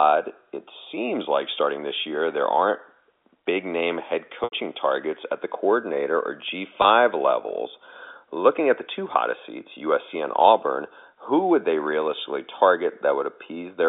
pod. It seems like starting this year, there aren't big name head coaching targets at the coordinator or G5 levels. Looking at the two hottest seats, USC and Auburn, who would they realistically target that would appease their